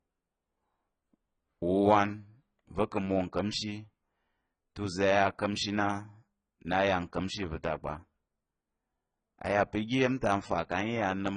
uwuwan va̱ kà̱ mwo nka̱mshi ta uza̱ aiya a ka̱mshi nna kpa, a yà pa̱ oga iya̱m ta n fa kang n iyà nnəm